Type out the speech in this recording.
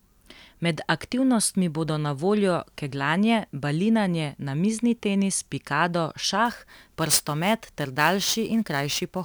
Med aktivnostmi bodo na voljo kegljanje, balinanje, namizni tenis, pikado, šah, prstomet ter daljši in krajši